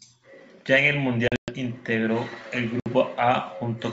Ya en el Mundial integró el grupo A junto